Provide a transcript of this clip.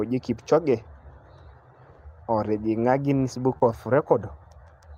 oji kipchoge, otijing'a gins book of record